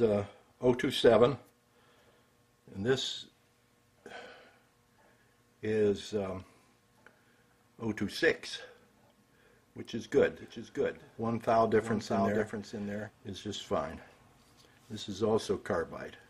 uh, 027 and this is um, 026 which is good. One thou difference in there is just fine. This is also carbide.